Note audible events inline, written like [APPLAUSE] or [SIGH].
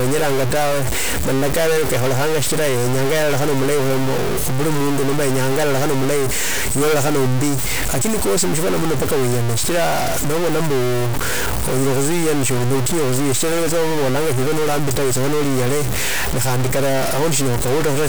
shiakhuenyeranga tawe ,malala kawere kaelolekhanga sichira yenyanga alolekhe mulahi khuombe [HESITATION] khuyomba khubuli mundu nomba inyanga olalakhai mulaii iwe olelekhiombi .Lakini kosi musibala muno mbaka oiyeme sichira nobolo mbuuu onyala kuzuia nobutinyu sichira nebababulanya sholi noli aeembi la wiisa khuba noli yake khandi aumdi nashukourirekho to